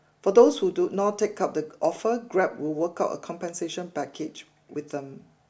for those who do not take up the offer Grab will work out a compensation package with them